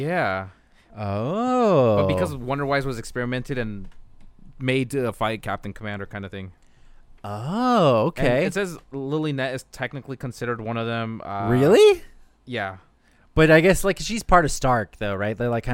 Yeah. Oh. But because Wonderweiss was experimented and made to fight Captain Commander kind of thing. Oh, okay. And it says Lilynette is technically considered one of them. Uh, really? Yeah. But I guess like she's part of Starrk though, right? They're like kind